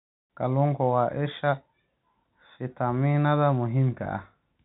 Kalluunku waa isha fiitamiinnada muhiimka ah.